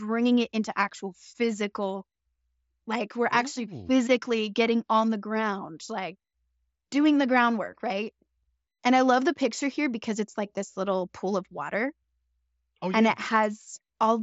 bringing it into actual physical. Like we're actually Ooh. physically getting on the ground, like doing the groundwork, right? And I love the picture here because it's like this little pool of water. Oh, yeah. And it has all